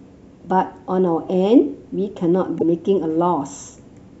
but on our end we cannot making a loss